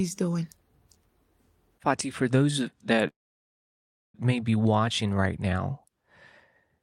He's doing. Fati, for those that may be watching right now